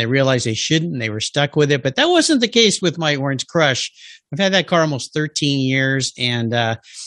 they realized they shouldn't and they were stuck with it. But that wasn't the case with my Orange Crush. I've had that car almost 13 years and uh,